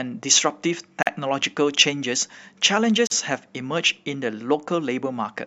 and disruptive technological changes challenges have emerged in the local labour market